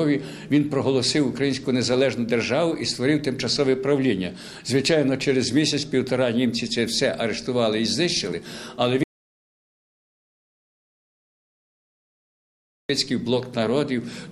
Він проголосив українську незалежну державу і створив тимчасове правління. Звичайно, через місяць-півтора німці це все арештували і знищили. Але він антибільшовицький блок народів,